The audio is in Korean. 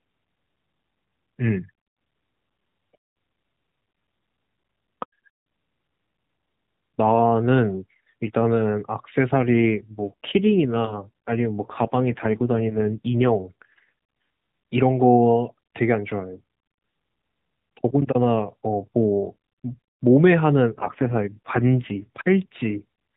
음. 나는 일단은 악세사리, 뭐, 키링이나 아니면 뭐, 가방에 달고 다니는 인형, 이런 거 되게 안 좋아해. 더군다나, 어, 뭐, 몸에 하는 악세사리, 반지, 팔찌,